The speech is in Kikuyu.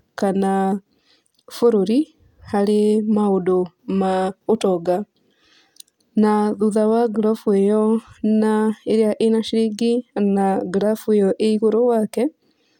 kana bũrũri harĩ maũndũ ma ũtonga. Na thutha wa ngurobu ĩyo na ĩrĩa ĩna ciringi na ngrabu ĩyo ĩ igũrũ wake